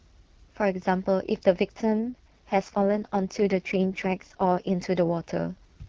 for example if the victim has fallen onto the train tracks or into the water